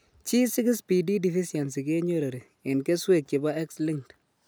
G6PD deficiency kenyory en keswek chebo X linked